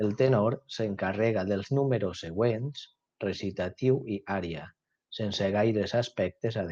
El tenor s'encarrega dels números següents, recitatiu i ària, sense gaires aspectes a